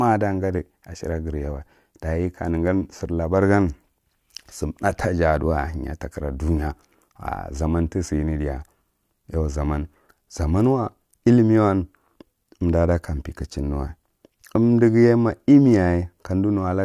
ada gadi ashira giryawa daye kanega sirlabar gan simtha taka adiwa ahenya zaman tisane ɗiya yau zaman, zamn wa ikhme wa umɗa da kampekuchinnewa, undi githya ma imeyaye matu nukana